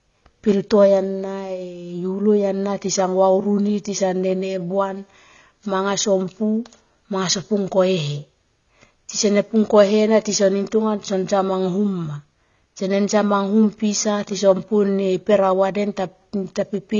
peltoi ana e yulai ana tsan varuni tisan nene buan manga son pu manga son pu ko e he. Tisana pu ko e ne na tisan ntonga tisa samang num ma sene samang hum pisa tisan po e per au ya den ta pepe